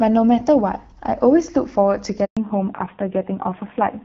but no matter what I always look forward to getting home after getting off A flight